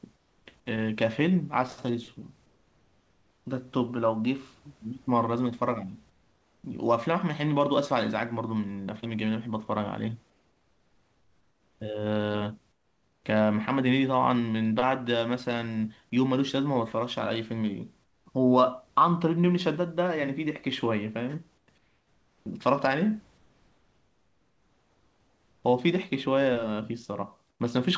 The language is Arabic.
آه، كفيلم عسل اسود ده التوب لو جه في 100 مرة لازم اتفرج عليه وافلام احمد حلمي برضو اسف على الازعاج برضو من الافلام الجميلة اللي بحب اتفرج عليه أه كمحمد هنيدي طبعا من بعد مثلا يوم ملوش لازمة ما بتفرجش على اي فيلم ليه هو عنتر ابن ابن شداد ده يعني فيه ضحك شوية فاهم اتفرجت عليه هو فيه ضحك شوية فيه الصراحة بس مفيش